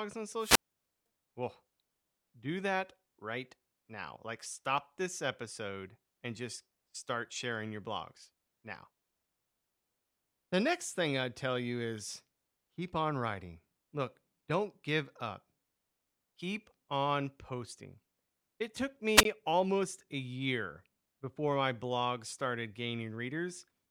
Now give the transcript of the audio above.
on social well, do that right now. Like, stop this episode and just start sharing your blogs now. The next thing I'd tell you is keep on writing. Look, don't give up. Keep on posting. It took me almost a year before my blog started gaining readers